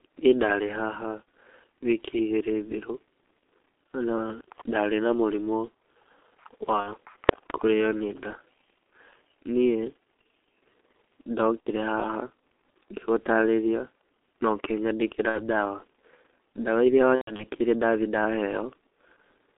Niĩ ndarĩ haha wiki igĩrĩ thiru na ndarĩ na mũrimũ wa kũrĩo nĩ nda, niĩ ndokire haha na ngĩgũtarĩria na ũkĩnyandĩkĩra ndawa, ndawa iria wanyandĩkĩire ndathie ndaheo,